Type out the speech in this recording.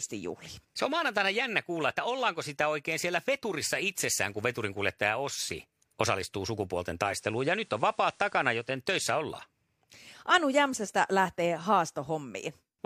juhliin. Se on maanantaina jännä kuulla, että ollaanko sitä oikein siellä veturissa itsessään, kun veturin kuljettaja Ossi osallistuu sukupuolten taisteluun. Ja nyt on vapaat takana, joten töissä ollaan. Anu Jämsestä lähtee haastohommiin.